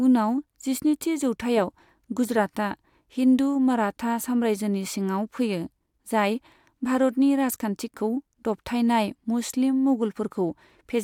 उनाव जिस्निथि जौथाययाव, गुजरातआ हिन्दु मराठा सामरायजोनि सिङाव फैयो, जाय भारतनि राजखान्थिखौ दबथायनाय मुस्लिम मुगलफोरखौ